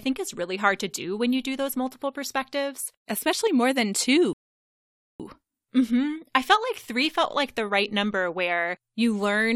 think is really hard to do when you do those multiple perspectives, especially more than two. Mm-hmm. I felt like three felt like the right number where you learned